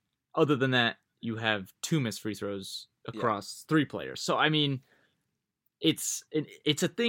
Other than that, you have two missed free throws across yeah. three players. So I mean, it's it, it's a thing